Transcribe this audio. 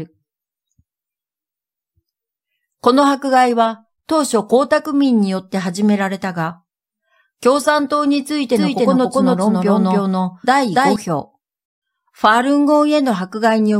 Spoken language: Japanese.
る。この迫害は当初江沢民によって始められたが、共産党についての9つの論評の第5票、ファールンゴンへの迫害にお